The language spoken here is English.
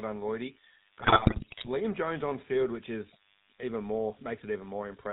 done, Lloydie. Um, Liam Jones on field, which is even more makes it even more